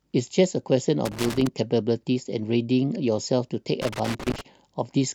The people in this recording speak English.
it's just a question of building capabilities and readying yourselves to take advantage of this